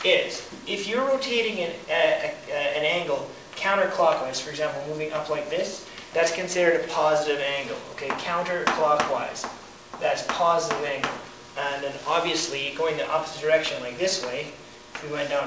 is if you're rotating an, a, a, an angle counterclockwise, for example, moving up like this, that's considered a positive angle, okay? Counterclockwise, that's positive angle. And then obviously, going the opposite direction like this way, if we went down